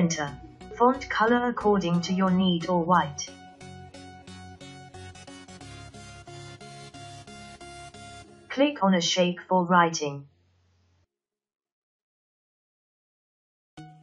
Center. Font color according to your need or white. Click on a shape for writing.